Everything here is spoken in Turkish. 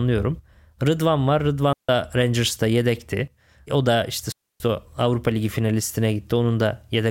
anlıyorum. Rıdvan var. Rıdvan da Rangers'ta yedekti. O da işte sonuçta Avrupa Ligi finalistine gitti. Onun da yedek